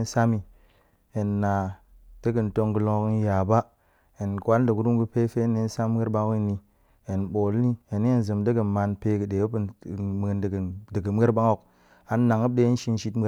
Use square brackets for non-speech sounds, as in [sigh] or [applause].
sam yi, hen na ɗe ga̱n tong ga̱long hok tong ya bak, hen kwal ɗe gurum pe fe hen ɗe sam ma̱er ɓang hok ni, hen bol ni, hen ni hen zem ɗe man pae ga̱de muop [unintelligible] di ga̱ ma̱er ɓang hok, anang muop ɗe shin shit ma̱er